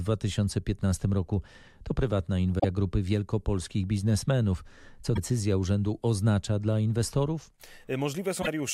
2015 roku. To prywatna inwestycja grupy wielkopolskich biznesmenów. Co decyzja urzędu oznacza dla inwestorów? Możliwe są scenariusze.